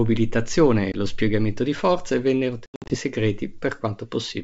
mobilitazione e lo spiegamento di forze vennero tenuti segreti per quanto possibile.